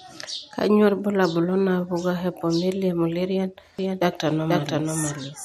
Kainyio irbulabul onaapuku eHypomelia mullerian duct anomalies?